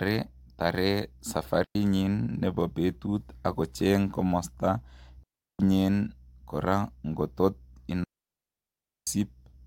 tare safari nyin nepo petut ak kocheng komosta nepunyen kora ngotot kokisip